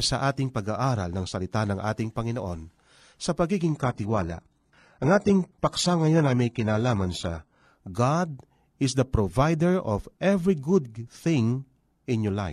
sa ating pag-aaral ng salita ng ating Panginoon sa pagiging katiwala. Ang ating paksa ngayon ay may kinalaman sa God is the provider of every good thing in your